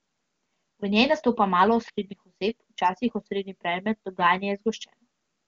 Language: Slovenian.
V njej nastopa malo osrednjih oseb, včasih osrednji predmet, dogajanje je zgoščeno.